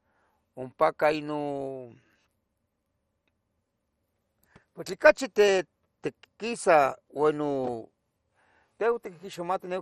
ompaca ino, tle cachi te, te quisah, ueno, tehua tiquixmatih